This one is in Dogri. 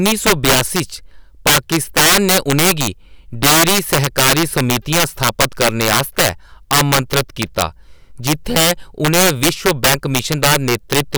उन्नी सौ बास्सी च, पाकिस्तान ने उʼनें गी डेयरी सैहकारी समितियां स्थापत करने आस्तै आमंत्रत कीता, जित्थै उʼनें विश्व बैंक मिशन दा नेतृत्व